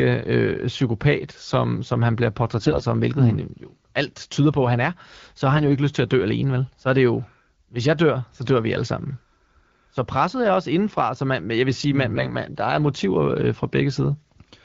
øh, psykopat, som, som han bliver portrætteret som, hvilket mm. han jo alt tyder på, at han er, så har han jo ikke lyst til at dø alene, vel? Så er det jo, hvis jeg dør, så dør vi alle sammen. Så presset er også indenfra, så man, jeg vil sige, man, mm. man, man, der er motiver øh, fra begge sider.